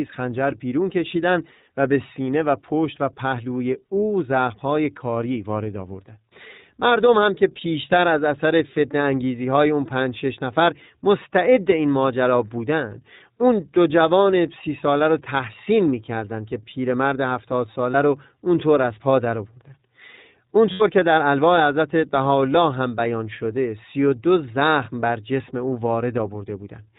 خنجر بیرون کشیدن و به سینه و پشت و پهلوی او زخمهای کاری وارد آوردن. مردم هم که پیشتر از اثر فتن انگیزی های اون پنج شش نفر مستعد این ماجرا بودن اون دو جوان سی ساله رو تحسین کردن که پیرمرد هفتاد ساله رو اونطور از پا در آوردن اونطور که در الواع حضرت بهاءالله هم بیان شده سی و دو زخم بر جسم او وارد آورده بودند